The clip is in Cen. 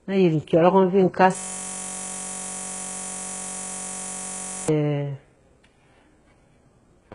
ayɛt nkyɔrɔng ɔng fi in kas